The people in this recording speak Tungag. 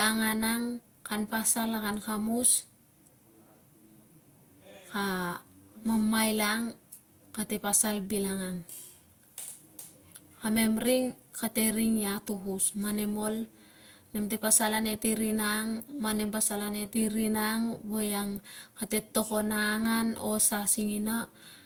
angan ang kan pasal a kan kamus, a mamaila ang kate pasal bilanang. Kamem ring kate ring i atukus. Man nem ol, nem te pasal ane ti ring ang, man nem pasal ane ti rina ang voiang kate togon a angan o sa singina